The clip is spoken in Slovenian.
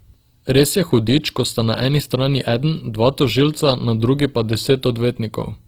Res je hudič, ko sta na eni strani eden, dva tožilca, na drugi pa deset odvetnikov.